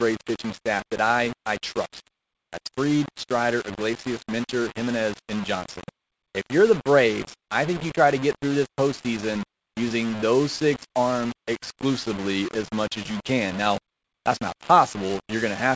Braves pitching staff that I I trust. That's Fried, Strider, Iglesias, Minter, Jimenez, and Johnson. If you're the Braves, I think you try to get through this postseason using those six arms exclusively as much as you can. Now, that's not possible. You're going to have